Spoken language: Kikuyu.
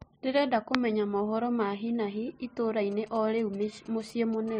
ndĩrenda kumenya mohoro ma hĩ na hĩ itũra ini o rĩũ mũcĩĩ munene